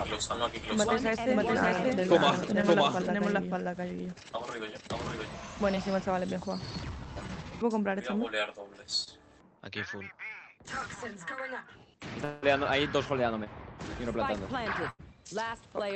Vale, uno aquí close a mid. ¿Matáis a este? Nada, del Toma. Tenemos la espalda, callo yo. Aburrido yo. Buenísimo, chavales, bien jugado. ¿Puedo comprar esto? Voy a bolear dobles. Aquí full. Está joleando, hay dos joleándome. Y uno plantando. Last player